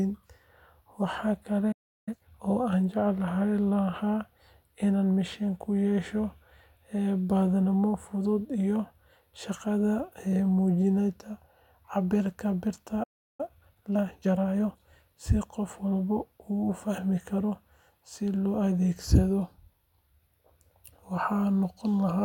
Waxa kale oo aan jeclaan lahaa in mashiinku yeesho badhanno fudud iyo shaashad muujinaysa cabbirka birta la jarayo si qof walba u fahmi karo sida loo adeegsado. Sidoo kale haddii ay lahaan lahaayeen awood ay iskood isku nadiifiyaan kadib markay shaqo dhameeyaan, waxay noqon lahayd